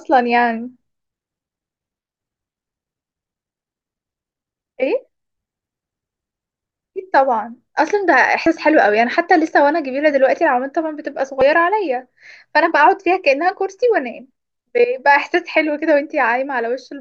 اصلا يعني ايه اكيد طبعا اصلا ده احساس حلو قوي انا حتى لسه وانا كبيرة دلوقتي العوامات طبعا بتبقى صغيرة عليا فانا بقعد فيها كأنها كرسي وانام بيبقى احساس حلو كده وانتي عايمة على وش